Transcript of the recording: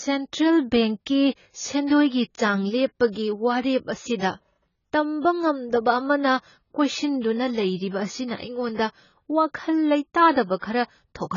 central ꯕꯦꯡꯛꯀꯤ ꯁꯦꯟꯗꯣꯏꯒꯤ ꯆꯥꯡ ꯂꯦꯞꯄꯒꯤ ꯋꯥꯔꯦꯞ ꯑꯁꯤꯗ ꯇꯝꯕ ꯉꯝꯗꯕ ꯑꯃꯅ ꯀꯣꯏꯁꯤꯟꯗꯨꯅ ꯂꯩꯔꯤꯕ ꯑꯁꯤꯅ ꯑꯩꯉꯣꯟꯗ ꯋꯥꯈꯜ ꯂꯩꯇꯥꯗꯕ ꯈꯔ